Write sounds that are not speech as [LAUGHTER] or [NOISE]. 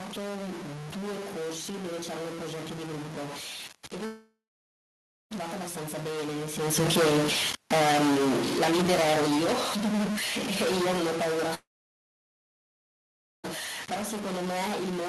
fatto due corsi dove c'erano progetti di gruppo e devo trovata abbastanza bene, nel senso che ehm, la leader ero io [LAUGHS] e io non ho paura però secondo me il modo